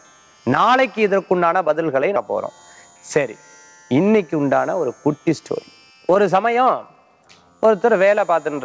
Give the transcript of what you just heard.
நாளைக்கு இதற்குண்டான பதில்களை பார்க்க போகிறோம் சரி இன்னைக்கு உண்டான ஒரு குட்டி ஸ்டோரி ஒரு சமயம் ஒருத்தர் வேலை பார்த்துட்டு